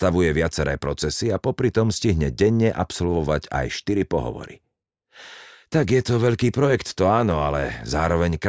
Nastavuje viaceré procesy a popri tom stihne denne absolvovať aj 4 pohovory. Tak je to veľký projekt, to áno, ale zároveň